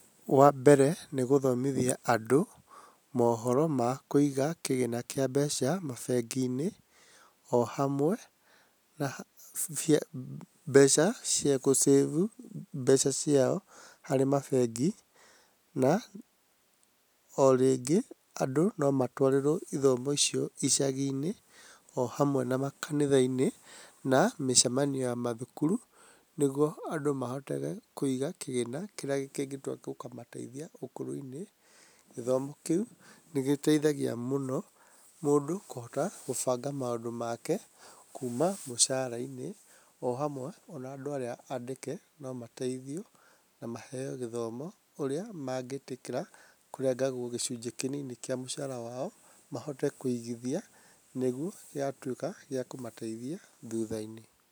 Wa mbere nĩ gũthomithia andũ mohoro ma kũiga kĩgĩna kĩa mbeca mabengi-inĩ o hamwe na mbeca cia gũcĩbu mbeca ciao harĩ mabengi. Na o rĩngĩ andũ no matwarĩrwo ithomo icio icagi-inĩ o hamwe na makanitha-inĩ na mĩcemanio ya mathukuru. Nĩguo andũ mahote kũiga kĩgĩna kĩrĩa kĩngĩtua gũkamateithia ũkũrũ-inĩ. Gĩthomo kĩu nĩ gĩteithagia mũno mũndũ kũhota gũbanga maũndũ make kuuma mũcara-inĩ. O hamwe ona andũ arĩa andĩke no mateithio na maheo gĩthomo, ũrĩa mangĩtĩkĩra kũrengagwo gĩcunjĩ kĩnini kĩa mũcara wao, mahote kũigithia nĩguo gĩgatuĩka gĩa kũmateithia thutha-inĩ.